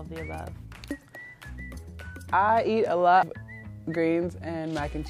of the above. I eat a lot greens and mac and